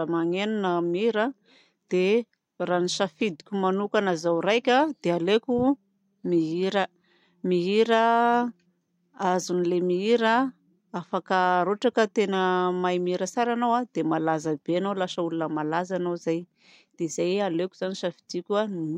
zavamagneno na mihira dia raha ny safidiko manokana zaho raika dia aleoko mihira. Mihira, azon'ilay mihira afaka raha ohatra ka tena mahay mihira tsara anao dia malaza be anao. Lasa olona malaza anao zay dia izay a aleoko zany safidiko ny